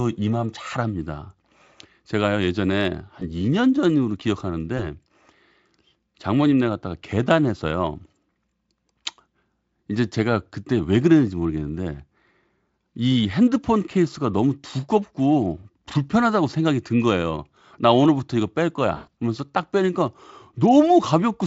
이 마음 잘합니다. 제가요 예전에 한 2년 전으로 기억하는데 장모님네 갔다가 계단에서요. 이제 제가 그때 왜 그랬는지 모르겠는데 이 핸드폰 케이스가 너무 두껍고 불편하다고 생각이 든 거예요. 나 오늘부터 이거 뺄 거야. 그러면서 딱 빼니까 너무 가볍고